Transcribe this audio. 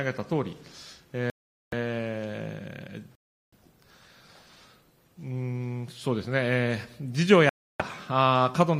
上げた通り、えー、うんそうですね、えー、自助やあ過度な